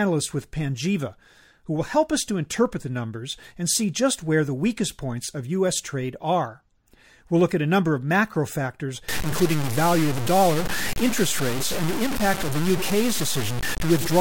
analyst with Panjiva, who will help us to interpret the numbers and see just where the weakest points of U.S. trade are. We'll look at a number of macro factors, including the value of the dollar, interest rates, and the impact of the UK's decision to withdraw